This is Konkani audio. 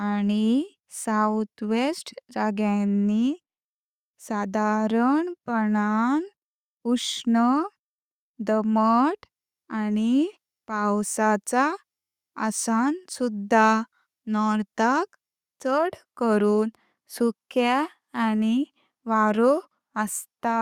आनी साउथवेस्ट जाग्यानी साधारपणान उष्ण, दमाट आनी पावसाचा आसा सुध्दा नॉरथाक चड करून सुक्या आनी वरो आस्ता।